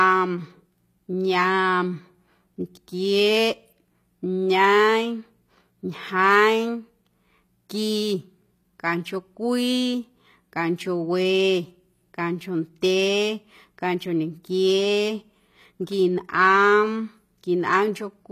ꞌom, yom, ntquieeꞌ, ñeeⁿ, ñjeeⁿ, qui, canchoꞌcwii, canchoꞌwe, canchoꞌndyee, canchoꞌ ñenquiee, nquinꞌoom, nquinꞌoomncho